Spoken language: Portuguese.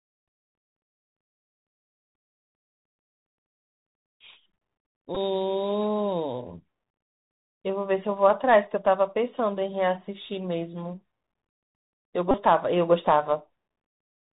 Hum, eu vou ver se eu vou atrás, que eu tava pensando em reassistir mesmo. Eu gostava, eu gostava.